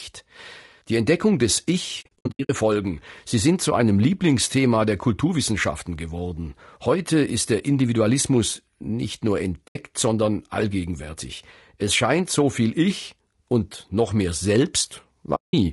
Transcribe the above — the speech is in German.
Die Entdeckung des Ich und ihre Folgen. Sie sind zu einem Lieblingsthema der Kulturwissenschaften geworden. Heute ist der Individualismus nicht nur entdeckt, sondern allgegenwärtig. Es scheint so viel Ich und noch mehr Selbst war nie.